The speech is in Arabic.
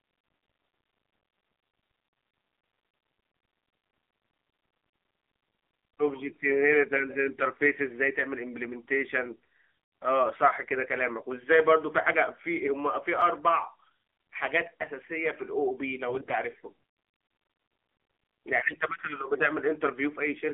اوبجكت هنا تنزل انترفيس ازاي تعمل امبلمنتيشن اه صح كده كلامك وازاي برضو في حاجه في هم في اربع حاجات اساسيه في الاو او بي لو انت عارفهم يعني انت مثلا لو بتعمل انترفيو في اي